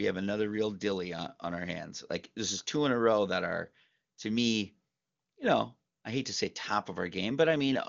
have another real dilly on, on our hands. Like, this is two in a row that are, to me, you know, I hate to say top of our game, but I mean